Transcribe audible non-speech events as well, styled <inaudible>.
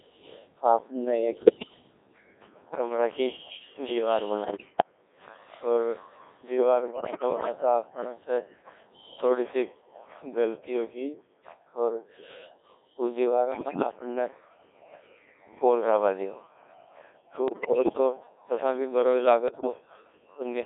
आपन ने एक कमरा की दीवार बनाईऔर दीवार बनाता बनाता आफ़न से एक गलती होगी। ओर <noise> ऊ दीवार में आपन ने पोल रा बा दियों। तो ऊ पोल असा भी बारों लागे गो या